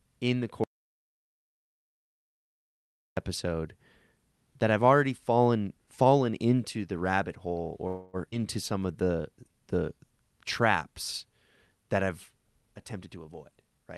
in the course episode, that I've already fallen fallen into the rabbit hole or into some of the the traps that I've attempted to avoid, right?